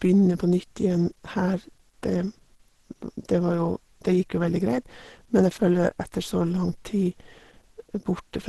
begynne på nytt igjen her, det det var jo det gikk jo veldig greit Men jeg føler etter så lang tid borte fra